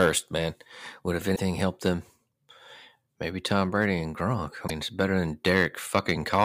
cursed, man. Would if anything helped them? Maybe Tom Brady and Gronk. mean, it's better than Derek fucking